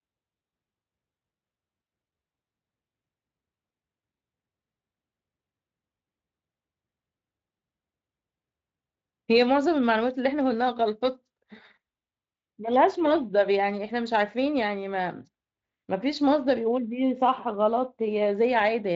هي معظم المعلومات اللي إحنا قلناها غلط ملهاش مصدر يعني إحنا مش عارفين يعني ما ما فيش مصدر يقول دي صح غلط هي زي عادة